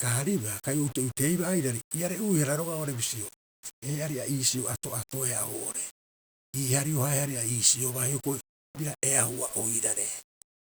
betekaaribaa kai o ute'uteeiba airari iare'uihara roga'a oo'ore bisio, ee'ari ia iisio ato'atoea oo'ore. Ii hario hae hari ia iisiobaa hioko'i bira eahua oirare.